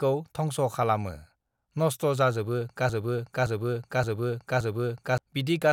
धंस' खालामो, नस्त' जाजोबो बिदि